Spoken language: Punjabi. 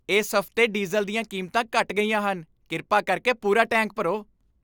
ਇਸ ਹਫ਼ਤੇ ਡੀਜ਼ਲ ਦੀਆਂ ਕੀਮਤਾਂ ਘਟ ਗਈਆਂ ਹਨ। ਕਿਰਪਾ ਕਰਕੇ ਪੂਰਾ ਟੈਂਕ ਭਰੋ।